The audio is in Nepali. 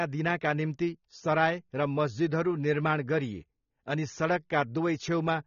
दिनाका निम्ति सराय र मस्जिदहरू निर्माण गरिए अनि सडकका दुवै छेउमा